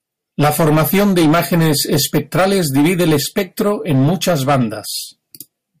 La formación de imágenes espectrales divide el espectro en muchas bandas.